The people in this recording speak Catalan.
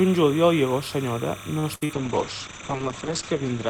Juny, juliol i agost, senyora, no estic amb vós; quan la fresca vindrà